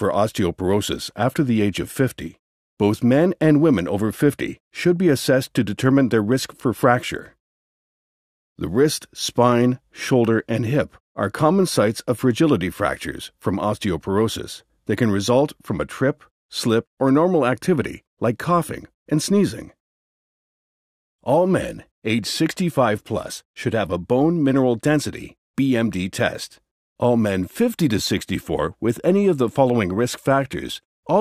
for osteoporosis after the age of 50, both men and women over 50 should be assessed to determine their risk for fracture. The wrist, spine, shoulder, and hip are common sites of fragility fractures from osteoporosis that can result from a trip, slip, or normal activity like coughing and sneezing. All men age 65 plus should have a bone mineral density BMD test. All men 50 to 64 with any of the following risk factors